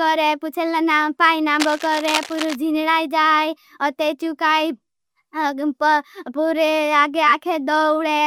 करे। पुछेर लपाई नामबं करे, पुरुजीन जाई। अते चू